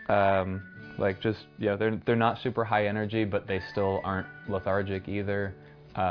um, like just, you know, they're, they're not super high energy, but they still aren't lethargic either.